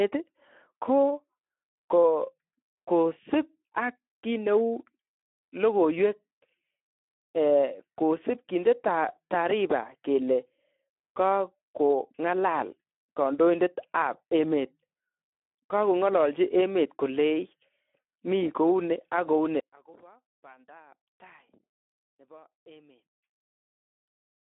ko kosib ak kit neu logoiywek kosib kinde tariba kele kagong'alal kondoindet ab emet kogong'olochi emet kolenchi mi kou ni ak kou ni agobo bandap tai nebo emet.